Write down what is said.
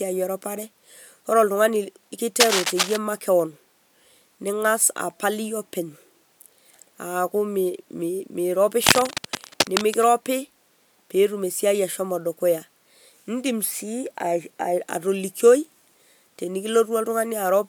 esiai eropare ore iltung'anak keiteru teyie makewan pee Ing'as apal iyie openy' aaku miropisho, nemekiropi peetum esiai ashomo dukuya. Iidim sii atolikioi tenikilotu oltung'ani arop